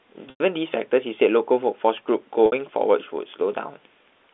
given these factors he said local workforce growth going forward would slow down